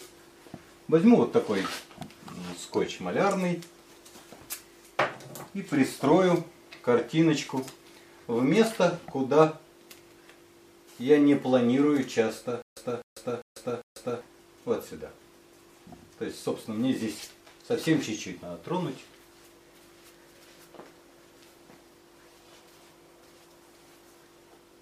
возьму вот такой скотч малярный и пристрою картиночку в место, куда я не планирую часто Ну, вот сюда. То есть, собственно, мне здесь совсем чуть-чуть надо тронуть.